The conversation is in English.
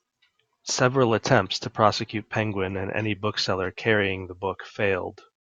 Several attempts to prosecute Penguin and any bookseller carrying the book failed.